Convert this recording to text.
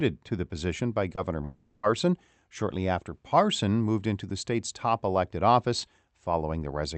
to the position by Governor Parson shortly after Parson moved into the state's top elected office following the